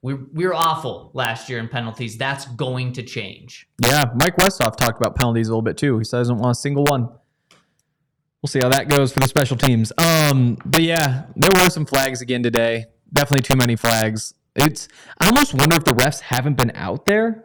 we, we are awful last year in penalties. That's going to change. Yeah. Mike Westhoff talked about penalties a little bit too. He says he doesn't want a single one. We'll see how that goes for the special teams. Um, but yeah, there were some flags again today. Definitely too many flags. It's I almost wonder if the refs haven't been out there